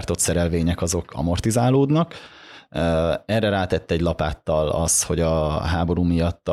gyártott szerelvények azok amortizálódnak. Erre rátett egy lapáttal az, hogy a háború miatt